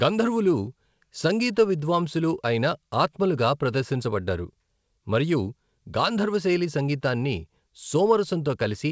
గంధర్వులు సంగీత విద్వాంసులు అయిన ఆత్మలుగా ప్రదర్శించబడ్డారు, మరియు గాంధర్వ శైలి సంగీతాన్ని సోమ రసంతో కలిసి,